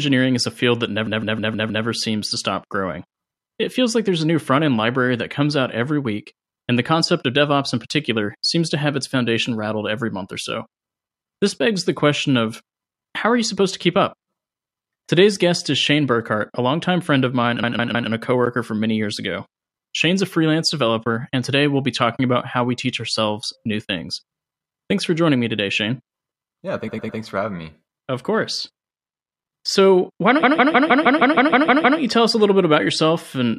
engineering is a field that never seems to stop growing. It feels like there's a new front end library that comes out every week, and the concept of DevOps in particular seems to have its foundation rattled every month or so. This begs the question of how are you supposed to keep up? Today's guest is Shane Burkhart, a longtime friend of mine and a coworker from many years ago. Shane's a freelance developer, and today we'll be talking about how we teach ourselves new things. Thanks for joining me today, Shane. Yeah, thanks for having me. Of course. So, why don't you tell us a little bit about yourself and